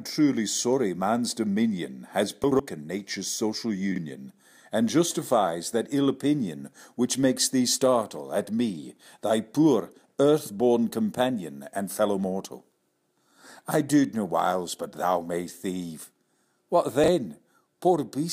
truly sorry man's dominion has broken nature's social union, and justifies that ill opinion which makes thee startle at me, thy poor earth-born companion and fellow mortal. I did no wiles, but thou may thieve. What then? Poor